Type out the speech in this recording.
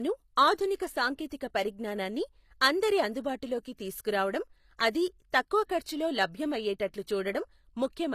ఆధునిక సాంకేతిక పరిజ్ఞానాన్ని అందరి అందుబాటులోకి తీసుకు రావడం, అదీ తక్కువ ఖర్చులో లభ్యం అయ్యేటట్లు చూడడం ముఖ్యమని